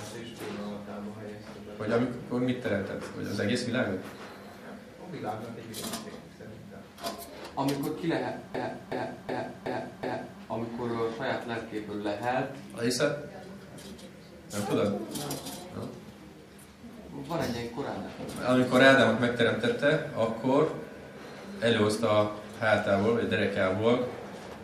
teremtés pillanatában helyezte Vagy amikor mit teremtett? Vagy az egész világot? A világnak egy szerintem. Amikor ki lehet, amikor a saját lelkéből lehet. A hiszed? Nem tudod? Van egy ilyen korán. Amikor Ádámot megteremtette, akkor előhozta a hátából, vagy derekából